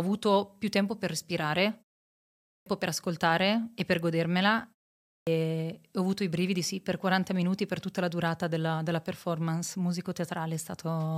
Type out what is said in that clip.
avuto più tempo per respirare, più tempo per ascoltare e per godermela e ho avuto i brividi, sì, per 40 minuti, per tutta la durata della, della performance musico-teatrale, è stato,